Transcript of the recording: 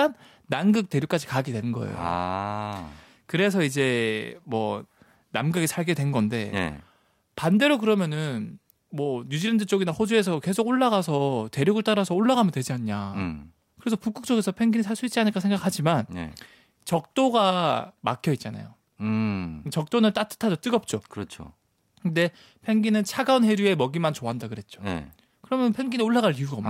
남극 대륙까지 가게 된 거예요. 아... 그래서 이제 뭐 남극에 살게 된 건데 네. 반대로 그러면은 뭐 뉴질랜드 쪽이나 호주에서 계속 올라가서 대륙을 따라서 올라가면 되지 않냐. 음. 그래서 북극 쪽에서 펭귄이 살 수 있지 않을까 생각하지만 네. 적도가 막혀 있잖아요. 음. 적도는 따뜻하죠, 뜨겁죠. 그렇죠. 근데 펭귄은 차가운 해류에 먹이만 좋아한다 그랬죠. 네. 그러면 펭귄이 올라갈 이유가 없는